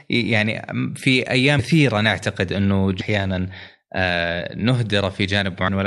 يعني في ايام كثيره نعتقد انه جهد احيانا آه، نهدر في جانب معين